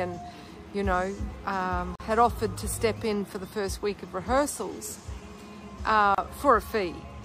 and, you know, um, had offered to step in for the first week of rehearsals uh, for a fee,